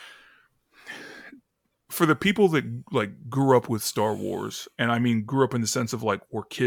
for the people that like grew up with Star Wars, and I mean grew up in the sense of like were kids